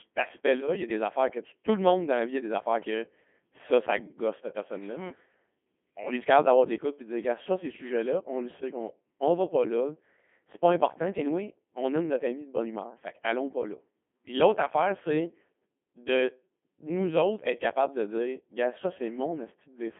aspect-là, il y a des affaires que tout le monde dans la vie, a des affaires que ça, ça gosse cette personne-là. Mm. On est capable d'avoir de l'écoute puis de dire gars, ça, ces sujets-là, on le sait qu'on on va pas là. C'est pas important. Puis oui on aime notre ami de bonne humeur. Fait allons pas là. Puis l'autre affaire, c'est de nous autres être capables de dire, gars, ça, c'est mon esti de défaut.